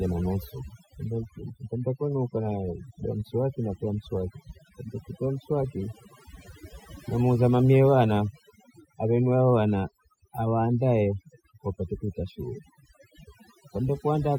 na nusu nikuduka napiga mswaki na toa mswaki kutoa mswaki na muuza mamie bana awenu awana awaandae wapate kwenda shule kamwenda kuwaanda